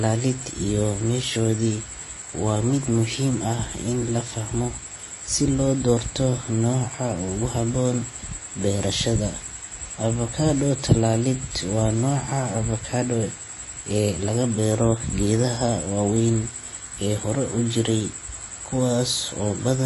tallaallid iyo meeshoodii waa mid muhiim ah in la fahmo si loo doorto nooca ugu haboon beerashada. Abukaado tallaalidda waa nooc aa abukaado ee laga beero geedaha waaweyn ee hore u jiray kuwaas oo